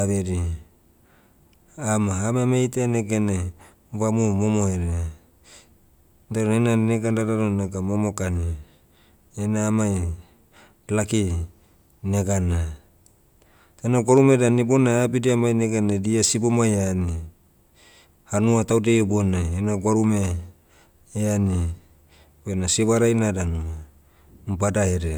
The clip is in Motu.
averi. Ama- ama ame itaia neganai, vamu momoherea. Dainai ena nega ladana naga momokani, heina amai, lucky, negana. Da na gwarume dan ibonai abidia mai neganai dia sibomai ani. Hanua taudia ibonai heina gwarume, eani. Bena sivaraina danu, badaherea,